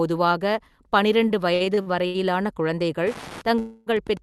பொதுவாக, பன்னிரெண்டு வயது வரையிலான குழந்தைகள் தங்கள் பெற்றோரிடமிருந்து